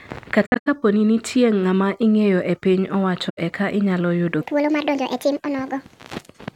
Kata kaponi nitie ngama ingeyo e piny owacho eka inyalo yudo thuolo mar donjoe e tim onogo